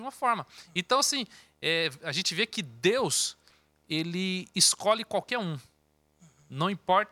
uma forma. Então, assim, é, a gente vê que Deus, ele escolhe qualquer um. Não importa